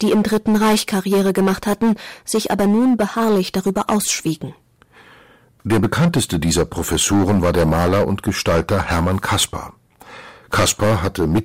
die im Dritten Reich Karriere gemacht hatten, sich aber nun beharrlich darüber ausschwiegen. Der bekannteste dieser Professoren war der Maler und Gestalter Hermann Kaspar. Kaspar hatte Mitte